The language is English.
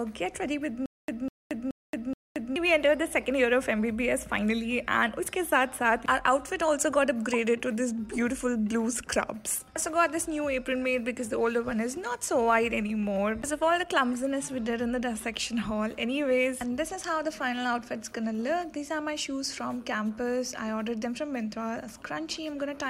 get ready with me we entered the second year of MBBS finally and उसके साथ साथ our outfit also got upgraded to this beautiful blue scrubs. I also got this new apron made because the older one is not so wide anymore. Because of all the clumsiness we did in the dissection hall anyways. And this is how the final outfit's gonna look. These are my shoes from campus. I ordered them from Myntra. A crunchy. I'm gonna